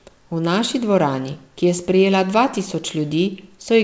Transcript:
V naši dvorani, ki je sprejela dva tisoč ljudi, so